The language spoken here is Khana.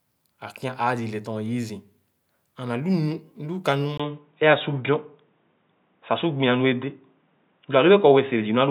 Ã kia ãã zii lé ton yii zii and ãlu nu, ãlu kanii é su bion sah su gbi-ãn nu é dẽ. Lo à lu bẽẽ kɔ õ bẽẽ sere zii nu ãlu